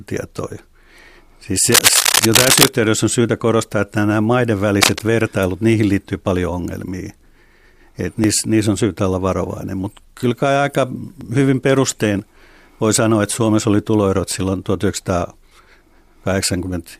tietoja. Siis jo tässä yhteydessä on syytä korostaa, että nämä maiden väliset vertailut, niihin liittyy paljon ongelmia. Et niissä, niissä on syytä olla varovainen, mutta kyllä kai aika hyvin perustein voi sanoa, että Suomessa oli tuloerot silloin 1900 80-90-luvun